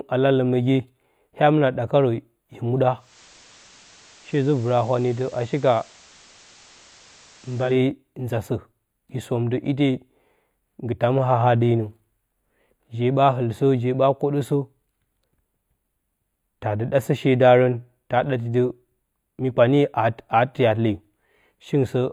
alaləməgye, hya mɨna a dakarə hye muɗa shezə vɨra wanetə, a shika, mbale nza sə i, somtə ite nggɨ tama a haadenə, jeɓa ɨtsə je ɓa kwoɗəsə tadɨ ɗasə she darən ta ɗati də mi kpanye a tiya leego shingɨn sə